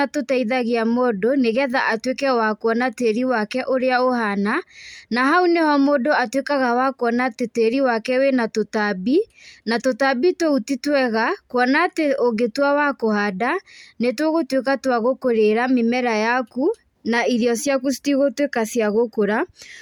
tũteithagia mũndũ nĩgetha atuĩke wa kuona tĩĩri wake ũrĩa ũhana. Na hau nĩho mũndũ atuĩkaga wa kuona atĩ tĩĩri wake wĩna tũtambi, na tũtambi tũu ti twega, kuona atĩ ũngĩtua wa kũhanda, nĩ tũgũtuĩka twa gũkũrĩra mĩmera yaku na irio ciaku citigũtuĩka cia gũkũra.